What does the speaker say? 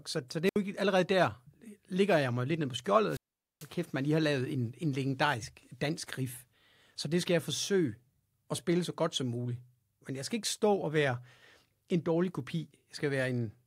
så, så det jo ikke allerede der, ligger jeg mig lidt ned på skjoldet kæft, man lige har lavet en, en legendarisk dansk riff. Så det skal jeg forsøge at spille så godt som muligt. Men jeg skal ikke stå og være en dårlig kopi skal være en,